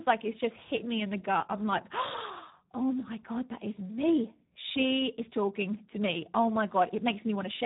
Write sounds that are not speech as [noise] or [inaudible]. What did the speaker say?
like it's just hit me in the gut. I'm like, [gasps] oh, oh my God, that is me. She is talking to me. Oh my God, it makes me want to